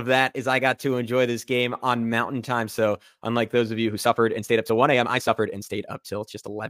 that is I got to enjoy this game on mountain time. So, unlike those of you who suffered and stayed up till 1 a.m., I suffered and stayed up till just 11